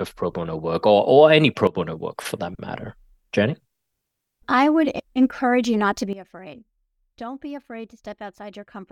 of pro bono work or, or any pro bono work for that matter? Jenny? I would encourage you not to be afraid. Don't be afraid to step outside your comfort